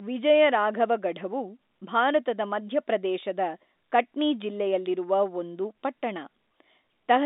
ವಿಜಯರಾಘವಗಢವು ಭಾರತದ ಮಧ್ಯಪ್ರದೇಶದ ಕಟ್ನಿ ಜಿಲ್ಲೆಯಲ್ಲಿರುವ ಒಂದು ಪಟ್ಟಣ,